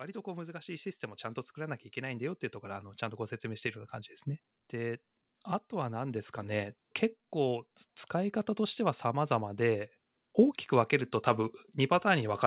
割とこう難しいシステムをちゃんと作らなきゃいけないんだよっていうところあのちゃんとご説明しているような感じですね。で、あとは何ですかね、結構使い方としては様々で、大きく分けると多分2パターンに分か